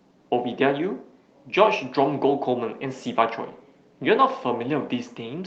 Ovidia Yu George Dromgold Coleman and Siva Choy YOU Are not familiar with These Names